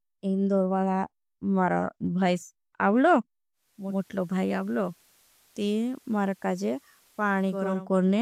इन दोर वाला मारा भाई आवलो मोटलो भाई आवलो। ती मारा काजे पानी गरम करनें